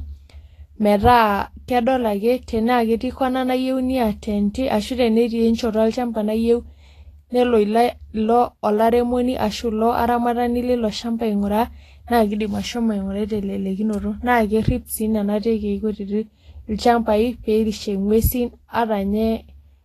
metaa kedol ake tenetii kona neyieu niatedi netii enchoto olchamba neyieu ilo airemoni ashu ilo aramatani Lilo shamba inguraa na kelo ainguraa teleleki naa kerip sii nena tenkei kutiti ilchambai peyie erishie nguesin ashu ninye